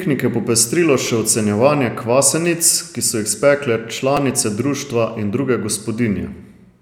Piknik je popestrilo še ocenjevanje kvasenic, ki so jih spekle članice društva in druge gospodinje.